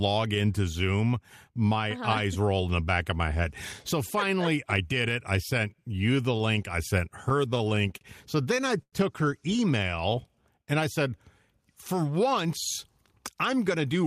log into Zoom, my uh-huh. eyes roll in the back of my head. So finally, I did it. I sent you the link, I sent her the link. So then I took her email and I said, for once, I'm going to do